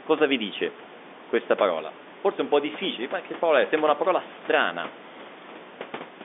cosa vi dice questa parola. Forse è un po' difficile, che parola è? Sembra una parola strana.